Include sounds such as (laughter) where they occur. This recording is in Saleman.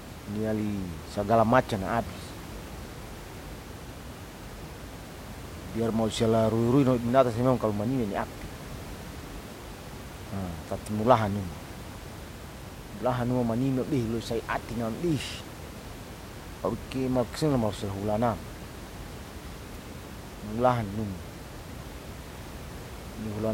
niali sagala macam na abis biar mau siala ruirui bintan si memang kalao manimyam ni aktip haa tati mulaha numa manimyam deh loisai atinama deh (unintelligible) malosia hulanam mulahan numa ni hulan